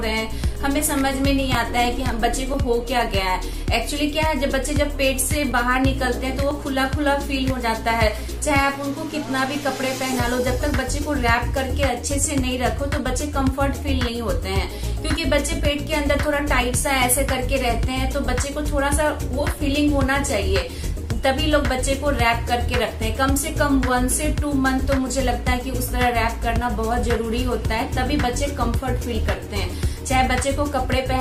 रहे हैं हमें समझ में नहीं आता है कि हम बच्चे को हो क्या गया है एक्चुअली क्या है जब बच्चे जब पेट से बाहर निकलते हैं तो वो खुला खुला फील हो जाता है चाहे आप उनको कितना भी कपड़े पहना लो जब तक बच्चे को रैप करके अच्छे से नहीं रखो तो बच्चे कम्फर्ट फील नहीं होते हैं क्योंकि बच्चे पेट के अंदर थोड़ा टाइट सा ऐसे करके रहते हैं तो बच्चे को थोड़ा सा वो फीलिंग होना चाहिए तभी लोग बच्चे को रैप करके रखते हैं कम से कम वन से टू मंथ तो मुझे लगता है कि उस तरह रैप करना बहुत जरूरी होता है तभी बच्चे कंफर्ट फील करते हैं चाहे बच्चे को कपड़े